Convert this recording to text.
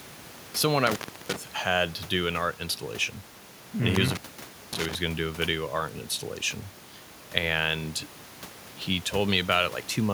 someone I with had to do an art installation, and mm-hmm. he he's going to do a video art installation, and he told me about it like two